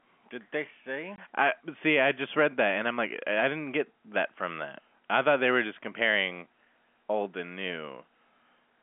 Did they say? I see. I just read that, and I'm like, I didn't get that from that. I thought they were just comparing old and new,